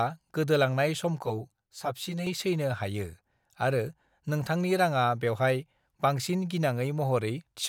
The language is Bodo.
गोदोलांनाय समखौ साबसिनै सैनो हायो आरो नोंथांनि राङा बेवहाय बांसिन गिनाङै महरै